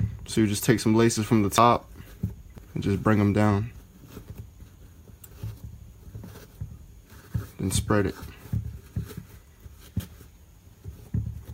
So you just take some laces from the top and just bring them down. Then spread it.